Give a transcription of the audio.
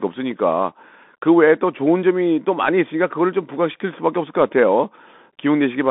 없으니까 그 외에 또 좋은 점이 또 많이 있으니까 그거를 좀 부각시킬 수밖에 없을 것 같아요. 기운 내시기